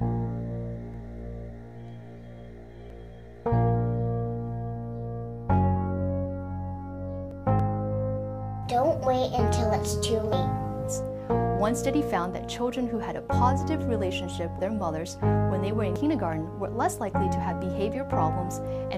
Don't wait until it's too late. One study found that children who had a positive relationship their mothers when they were in kindergarten were less likely to have behavior problems